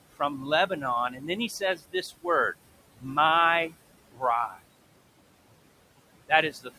from Lebanon. And then he says this word, my bride. That is the